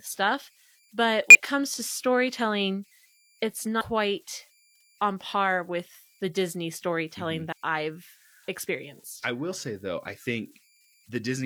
stuff. But it comes to storytelling, it's not quite on par with the Disney storytelling mm-hmm. I've experienced. I will say though, I think the Disney